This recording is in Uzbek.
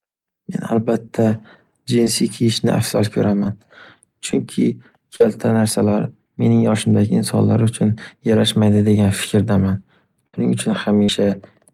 Men albatta jensi kiyishni afzal ko’raman. Chunki kalta narsalar mening yoshimdagi insonlar uchun yarashmaydi degan fikrdaman. Shuning uchun hamisha